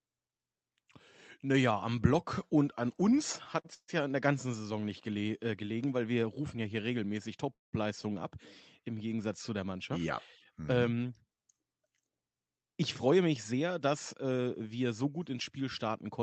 Naja, am Block und an uns hat es ja in der ganzen Saison nicht gele äh, gelegen, weil wir rufen ja hier regelmäßig Topleistungen ab, im Gegensatz zu der Mannschaft. Ja. Mhm. Ähm, ich freue mich sehr, dass äh, wir so gut ins Spiel starten